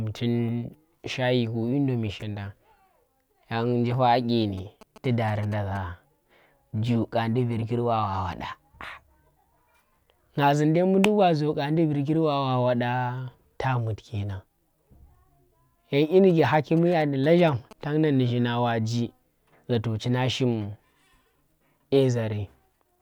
shayi ndi indomi shendang yang njifa a a dyeni tu darinda za juu, kandi virkir ba wa wada a a nga zun dai mbu nduk wa zo za kandi virkir ba wa wada taa mud kenang, yang dyinike haki ya nu lazham, tang na ndi nuzhinda wa jee za to china shim a zari